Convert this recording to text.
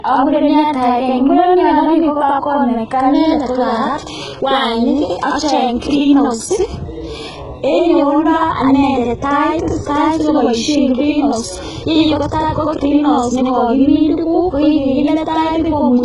ak mureniot agenge, mureniondoni kokarat wainik en Greenhouse, en yu kondo inendet tait sikoboisien Greenhouse ,iyeyu kokokimin tuguk konginde tait komuche